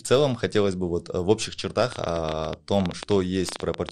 целом хотелось бы вот э, в общих чертах о том, что есть про